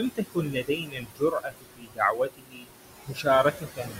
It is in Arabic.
لم تكن لدينا الجرأة في دعوته مشاركتنا